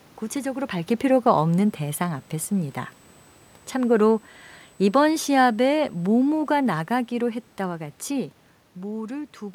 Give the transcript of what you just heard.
구체적으로 밝힐 필요가 없는 대상 앞에 씁니다. 참고로 이번 시합에 모모가 나가기로 했다와 같이 모를 두